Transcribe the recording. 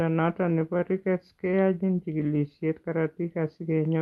noton nebo Rickets keyachin chikilisiet karatik asige nyor